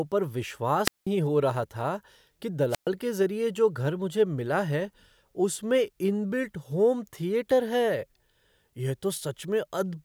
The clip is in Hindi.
पर विश्वास नहीं हो रहा था कि दलाल के ज़रिए जो घर मुझे मिला है, उसमें इन बिल्ट होम थिएटर है। यह तो सच में अद्भुत